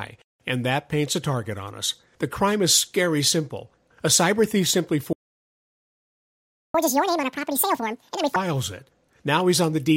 and that paints a target on us. The crime is scary simple. A cyber thief simply forges your name on a property sale form and then refiles it. Now he's on the deed